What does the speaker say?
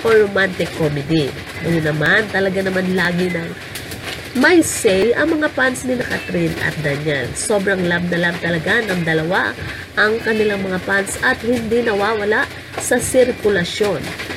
or romantic comedy. Ano naman, talaga naman lagi ng may say ang mga fans ni na Catherine at Daniel. Sobrang love na love talaga ng dalawa ang kanilang mga fans at hindi nawawala sa sirkulasyon.